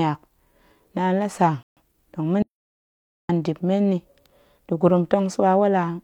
niag, naan lasa tong ma̱niag ndip men nni nda̱gurum tong swa wala